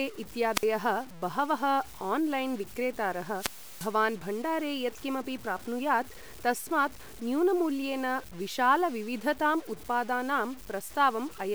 इत्यादयः बहवः ऑनलाइनविक्रेतारः, भवान् भण्डारे यत् किमपि प्राप्नुयात् तस्मात् न्यूनमूल्येन विशालविविधतां उत्पादानाम् प्रस्तावम्